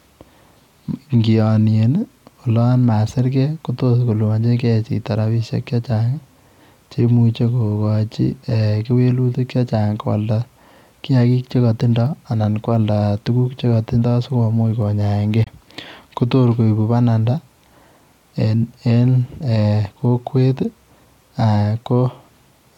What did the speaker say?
ingianien ii olaan masiirgei kotoor kplupanjin kei chitoo rapisheek che chaang cheimuiche kogochii kewelutiik che chaang koyaldaa kinyaa chekatindaa anan ko aldaa tuguuk che kotindoi sikomuuch kinyaen gei kotoor koibuu banandaa en eeh kokwet ko